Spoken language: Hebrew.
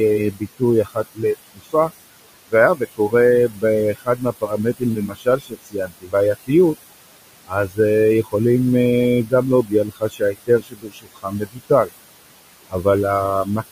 אה, ביטוי אחת לתקופה, והיה וקורה באחד מהפרמטרים, למשל שציינתי, בעייתיות, אז אה, יכולים אה, גם להודיע לך שההיתר שברשותך מבוטל. אבל המטלה